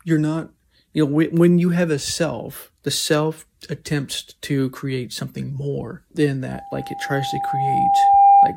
you're not you know when you have a self the self attempts to create something more than that like it tries to create like